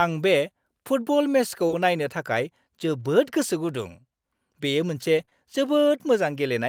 आं बे फुटबल मेचखौ नायनो थाखाय जोबोद गोसो गुदुं! बेयो मोनसे जोबोद मोजां गेलेनाय